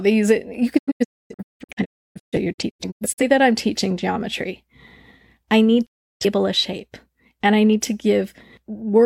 they use it, you can use it in every kind of subject that you're teaching, but say that I'm teaching geometry. I need label a shape and I need to give words